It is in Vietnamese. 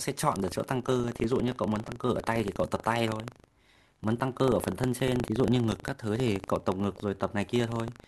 sẽ chọn được chỗ tăng cơ thí dụ như cậu muốn tăng cơ ở tay thì cậu tập tay thôi muốn tăng cơ ở phần thân trên thí dụ như ngực các thứ thì cậu tập ngực rồi tập này kia thôi